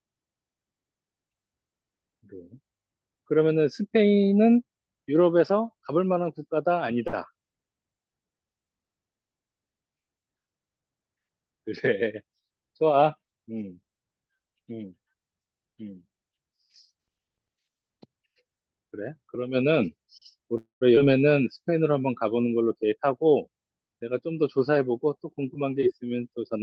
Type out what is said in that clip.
그래. 그러면은 스페인은 유럽에서 가볼 만한 국가다? 아니다. 그래. 좋아. 음, 음, 음. 그래. 그러면은 올해 여름에는 스페인으로 한번 가보는 걸로 계획하고 내가 좀 더 조사해보고 또 궁금한 게 있으면 또